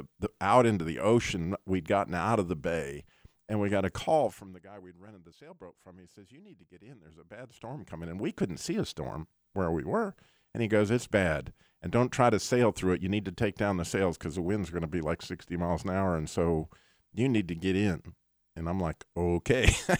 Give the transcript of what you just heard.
the, out into the ocean. We'd gotten out of the bay and we got a call from the guy we'd rented the sailboat from. He says, "You need to get in. There's a bad storm coming." And we couldn't see a storm where we were, and he goes, "It's bad." And don't try to sail through it. You need to take down the sails because the wind's going to be like 60 miles an hour. And so you need to get in. And I'm like, okay.